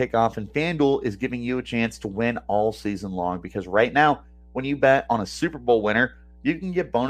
kick off, and FanDuel is giving you a chance to win all season long because right now, when you bet on a Super Bowl winner, you can get bonus